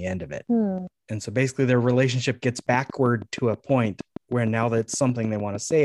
end of it. Hmm. And so basically, their relationship gets backward to a point where now that's something they want to save